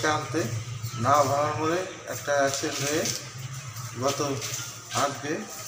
আনতে না ভাঙার পরে একটা অ্যাক্সিডেন্ট হয়ে গত আগে